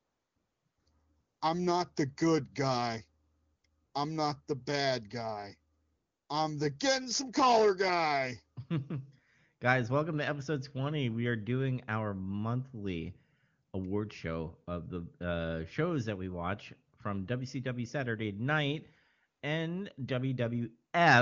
I'm not the good guy. I'm not the bad guy. I'm the getting some collar guy. Guys, welcome to episode 20. We are doing our monthly award show of the uh, shows that we watch from WCW Saturday night and WWF.